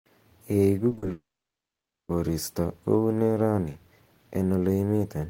ei google koristo ko unee rani en oleimiten